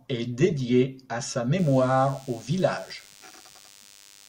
est dédié à sa mémoire au village.